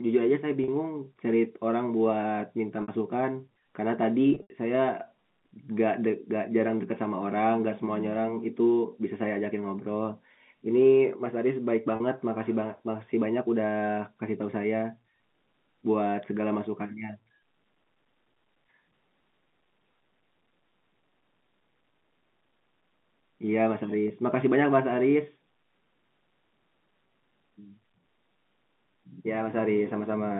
jujur aja saya bingung cari orang buat minta masukan karena tadi saya gak, de- gak jarang dekat sama orang, gak semuanya orang itu bisa saya ajakin ngobrol. Ini Mas Aris baik banget, makasih banget, makasih banyak udah kasih tahu saya buat segala masukannya. Iya Mas Aris, makasih banyak Mas Aris. Ya Mas Aris, sama-sama.